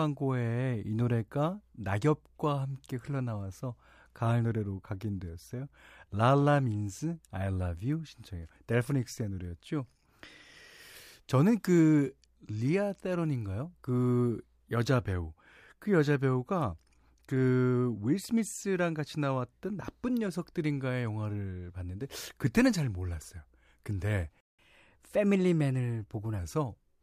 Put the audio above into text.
광고에 이 노래가 낙엽과 함께 흘러나와서 가을 노래로 각인되었어요. 랄라 민스 I love you 신청해요. 델프닉스의 노래였죠. 저는 그 리아 테론인가요? 그 여자 배우. 그 여자 배우가 그 윌 스미스랑 같이 나왔던 나쁜 녀석들인가의 영화를 봤는데 그때는 잘 몰랐어요. 근데 패밀리맨을 보고 나서